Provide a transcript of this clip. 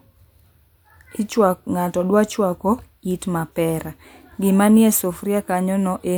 ichwa ng'ato dwa chwako it mapera. Gima nie sufuria kanyo no